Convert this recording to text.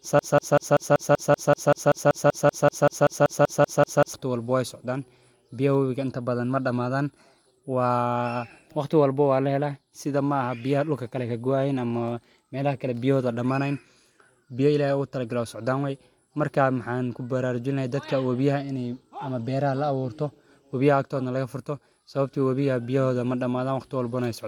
waqtu walbo ay socdaan. Biyo webiga inta badan mar dhammaadaan waaa waqtu walbo waa la helaa sida ma aha biyaa lugta kale kagu hayn ama meelaa kale biyooda dhammaanayn. Biyo Illahi u taloglaan socdaan way. Markaa maxaan ku bararayn dadka wadiah in ay amma beera la abuurto, wabiah aagto laga furto sababtoo wabiah biyooda mar dhammaadaan waqtu walbo noo ay